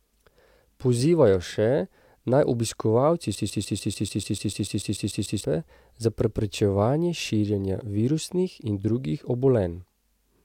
Pozivajo še, naj obiskovalci ukrepe za preprečevanje širjenja virusnih in drugih obolenj.